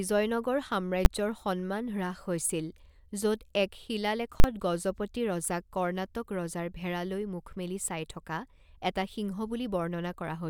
বিজয়নগৰ সাম্ৰাজ্যৰ সন্মান হ্ৰাস হৈছিল, য'ত এক শিলালেখত গজপতি ৰজাক কৰ্ণাটক ৰজাৰ ভেড়ালৈ মুখ মেলি চাই থকা এটা সিংহ বুলি বৰ্ণনা কৰা